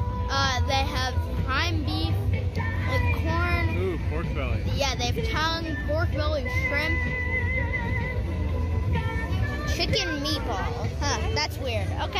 That's weird. Okay.